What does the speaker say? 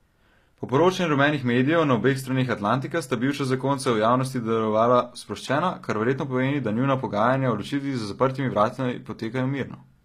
Po poročanju rumenih medijev na obeh straneh Atlantika sta bivša zakonca v javnosti delovala sproščena, kar verjetno pomeni, da njuna pogajanja o ločitvi za zaprtimi vrati potekajo mirno.